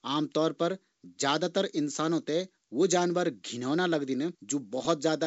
नी करदिन जु बहुत ज्यादा